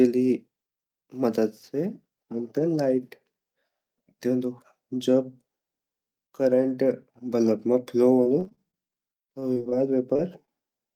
बिजली मदद से हमते लाइट दयोन्दू जब करंट बल्ब मा फ्लो वोंदु वेगा बाद हम वेपर